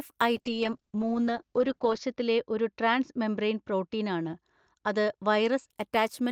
IFITM മൂന്ന് ഒരു കോശത്തിലെ ഒരു ട്രാൻസ് മെമ്പ്രേൻ പ്രോട്ടീനാണ്, അത് വൈറസ് അറ്റാച്ച്മെന്റ്